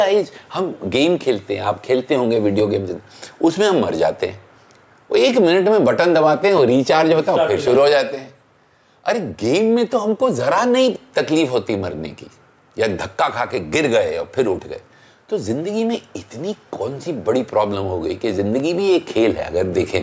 is हम game खेलते हैं आप खेलते होंगे वीडियो गेम उसमें हम मर जाते हैं वो एक मिनट में बटन दबाते हैं वो रिचार्ज होता है फिर शुरू हो जाते हैं अरे गेम में तो हमको ज़रा नहीं तकलीफ होती मरने की या धक्का खा के गिर गए और फिर उठ गए तो ज़िंदगी में इतनी कौन सी बड़ी प्रॉब्लम हो गई कि ज़िंदगी भी एक खेल है अगर देखें